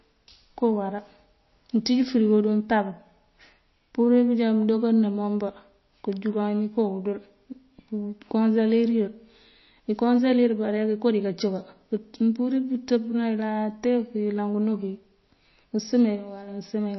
okoo awára, mëënţíij fërigo dí untab. Mëëmpurir pëënjá mëëndo káanëëm ambá këënjunkan ikoo dël pur këënkonëëlir iyël. Ikonsëlíir ibá yoko díka coka, mëëmpurir pëëntëp náayël tee këyëlan ngëënú, usëmeen uwala ngëësëmeen